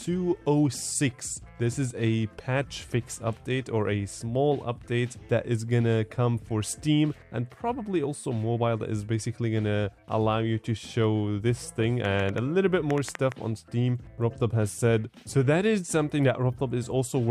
2.206. This is a patch fix update or a small update that is gonna come for Steam and probably also mobile that is basically gonna allow you to show this thing and a little bit more stuff on Steam, RobTop has said. So that is something that RobTop is also